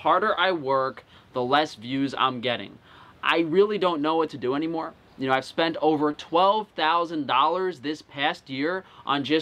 harder I work, the less views I'm getting. I really don't know what to do anymore. You know, I've spent over $12,000 this past year on